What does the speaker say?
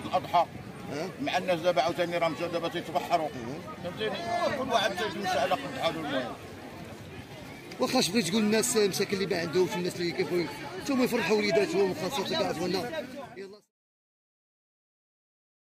الاضحى مع الناس دابا عاوتاني راهم دابا تيتبحروا فهمتيني كل واحد تيجلس على قد حاله المهم واخا شفت تقول الناس المشاكل اللي ما عندهمش الناس اللي كيف حتى يفرحوا وليداتهم خاصة كاع اخوانا يلا سالينا من العيد الكبير دابا الان